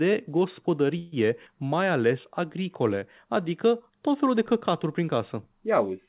de gospodărie, mai ales agricole, adică tot felul de căcaturi prin casă. Ia uzi.